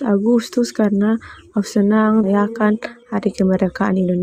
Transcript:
agustus karna au senang rayakan hari kemerdekaan